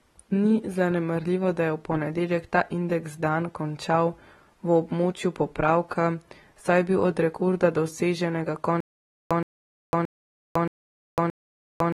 Ni zanemarljivo, da je v ponedeljek ta indeks dan končal v območju popravka, saj je bil od rekorda, doseženega konec odstotkov.